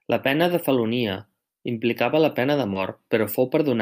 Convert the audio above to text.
La pena de fellonia implicava la pena de mort però fou perdonat